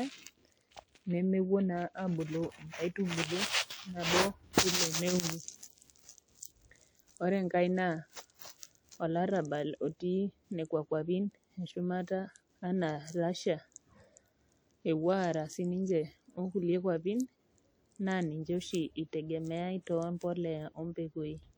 nemepuo naa abulu nkaitubulu nabo ore enkae naa olarabal otii nekua nkwapii eshumata Russia epuo Ara sininye oo kulie nkwapii naa ninye oshi ekitegemeai too mbolea oo mbekui